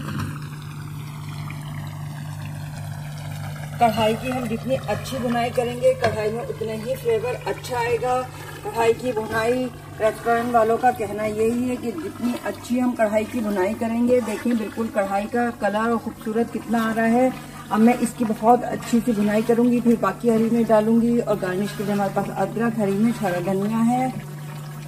कढ़ाई की हम जितनी अच्छी बुनाई करेंगे कढ़ाई में उतने ही फ्लेवर अच्छा आएगा कढ़ाई की बुनाई रेस्टोरेंट वालों का कहना यही है कि जितनी अच्छी हम कढ़ाई की बुनाई करेंगे देखें बिल्कुल कढ़ाई का कलर और ख़ूबसूरत कितना आ रहा है अब मैं इसकी बहुत अच्छी सी बुनाई करूँगी फिर बाकी हरी मिर्च डालूंगी और गार्निश के लिए हमारे पास अदरक हरी मिर्च हरा धनिया है